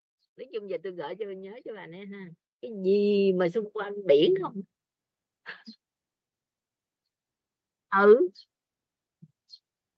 nói chung giờ tôi gửi cho nhớ cho bà nè ha cái gì mà xung quanh biển không ừ,